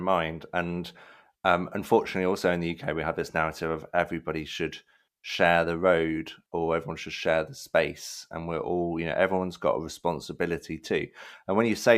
mind. And um, unfortunately, also in the UK, we have this narrative of everybody should share the road or everyone should share the space, and we're all you know everyone's got a responsibility too. And when you say